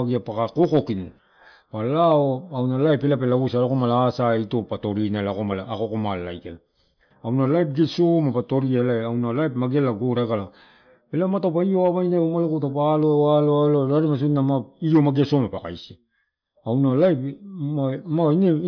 magea pa kokoinu pa lao auna laip elae pa lauasau akomala asai ako akomala aika auna laip gesi soma pa toria. Auna laip mageala gore aika elae taupe io wawainaueu mapa raremeisodina ma io magea pa kaisia, auna laip ma ine